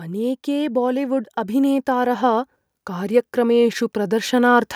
अनेके बालिवुड्अभिनेतारः कार्यक्रमेषु प्रदर्शनार्थं